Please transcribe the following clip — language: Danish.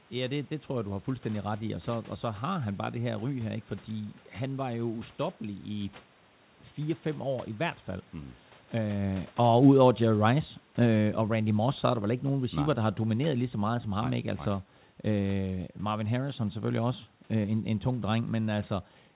Ja, det, det tror jeg, du har fuldstændig ret i. Og så, og så har han bare det her ry her, ikke? fordi han var jo ustoppelig i 4-5 år i hvert fald. Mm. Øh, og udover Jerry Rice, Øh, og Randy Moss, så er der vel ikke nogen receiver, nej. der har domineret lige så meget som ham. Nej, ikke? Altså, Øh, Marvin Harrison selvfølgelig også øh, en, en tung dreng, men altså...